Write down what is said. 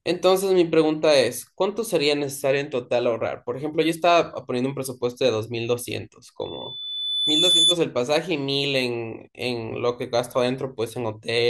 Entonces mi pregunta es, ¿cuánto sería necesario en total ahorrar? Por ejemplo, yo estaba poniendo un presupuesto de 2.200, como 1.200 el pasaje y 1.000 en, en lo que gasto adentro, pues en hotel,